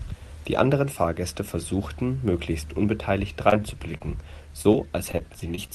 Die anderen Fahrgäste versuchten möglichst unbeteiligt dreinzublicken, so als hätten sie nichts